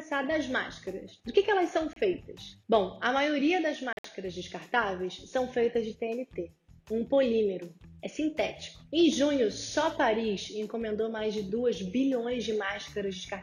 pensar das máscaras. Do que, que elas são feitas? Bom, a maioria das máscaras descartáveis são feitas de TNT, um polímero. É sintético. Em junho, só Paris encomendou mais de 2 bilhões de máscaras